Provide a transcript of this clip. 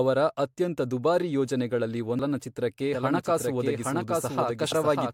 ಅವರ ಅತ್ಯಂತ ದುಬಾರಿ ಯೋಜನೆಗಳಲ್ಲಿ ಚಲನಚಿತ್ರಕ್ಕೆ ಹಣಕಾಸು ಒದಗಿಸುವುದು ಸಹ ಕಷ್ಟಕರವಾಗಿತ್ತು.